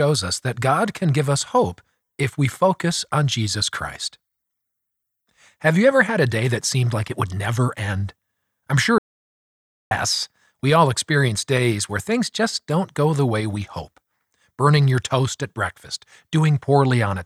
shows us that God can give us hope if we focus on Jesus Christ. Have you ever had a day that seemed like it would never end? I'm sure yes. We all experience days where things just don't go the way we hope. Burning your toast at breakfast, doing poorly on a